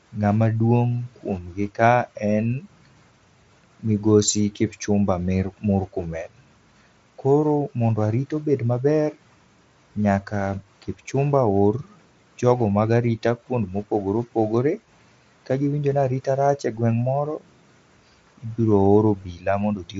ngáma duong' kuomgi ka en Migosi Kipchumba Murkomen. Koro mondo arita obed maber nyaka kipchumba oor jogo mag arita kuonde mopogore opogore, kagiwinjo ni arita rach e gweng' moro ibiro or obila odhi